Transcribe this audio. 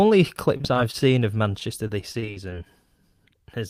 only clips I've seen of Manchester this season has